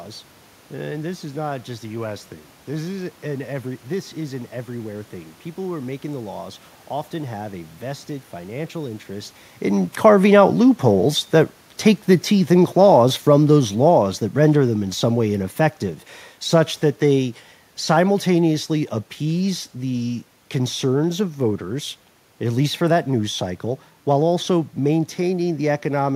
and this is not just a US thing. This is an every this is an everywhere thing. People who are making the laws often have a vested financial interest in carving out loopholes that take the teeth and claws from those laws that render them in some way ineffective, such that they simultaneously appease the concerns of voters, at least for that news cycle, while also maintaining the economic